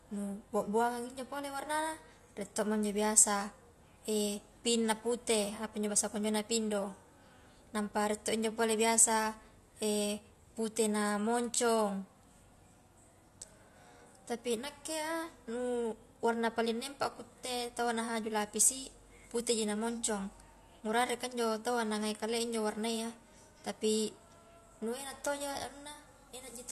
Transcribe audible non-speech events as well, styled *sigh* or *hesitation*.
Nu bua buangangi injo pole warnana, rie to mo njo biasa *hesitation* pink na pute apanjo basa konjona pink do, nampa rie to injo pole biasa *hesitation* pute na moncong, tapi nakke iya nu warna paling nempak a kutte tawwa nahaju lapisi puteji na moncong ngura areka injo taua na ngai kalea injo warna iya tapi nu enak toje anuna enakji